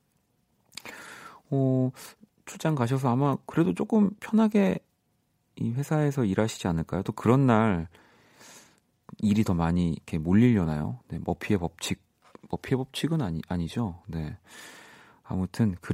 어, 출장 가셔서 아마 그래도 조금 편하게 이 회사에서 일하시지 않을까요? 또 그런 날 일이 더 많이 이렇게 몰리려나요? 네, 머피의 뭐 법칙, 머피의 뭐 법칙은 아니 아니죠. 네. 아무튼